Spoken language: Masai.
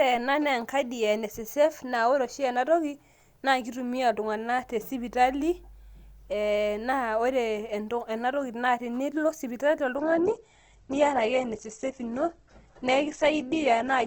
ena naa enkadi ee NSSF naa ore oshi enatoki naa kitumia iltung'anak te sipitali ee naa ore ena toki naa tenilo sipitali oltung'ani niata ake NSSF ino neekisaidia naaji